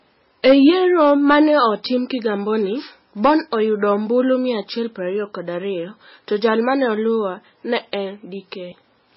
E yiero ma ne otim Kigamboni, Bobn oyudo ombulu 122, to jal ma ne oloye ne en Dk.